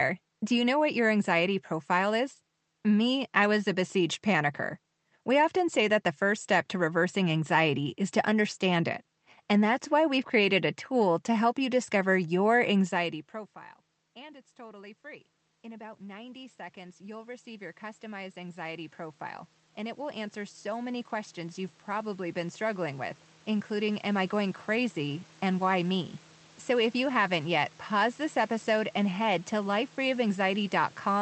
there. Do you know what your anxiety profile is? Me, I was a besieged panicker. We often say that the first step to reversing anxiety is to understand it. And that's why we've created a tool to help you discover your anxiety profile. And it's totally free. In about 90 seconds, you'll receive your customized anxiety profile, and it will answer so many questions you've probably been struggling with, including Am I going crazy? and Why me? So if you haven't yet, pause this episode and head to lifefreeofanxiety.com